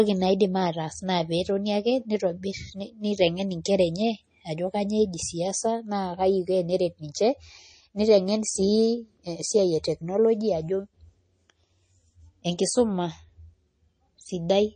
entoki naidim ataas naa pee etoni ake niteng'en nkera enye ajo kainyio eji siasa naa kaiko teneret ninche niteng'en sii esiai e teknology ajo enkisuma sidai